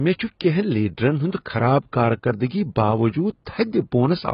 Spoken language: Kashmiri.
چھ کینٛہن لیڈرن ہنٛد خراب کارکردگی باوجود تھٔدِ بونس